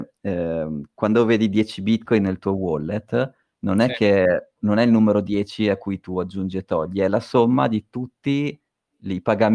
eh, quando vedi 10 bitcoin nel tuo wallet non è, sì. che, non è il numero 10 a cui tu aggiungi e togli, è la somma di tutti i pagamenti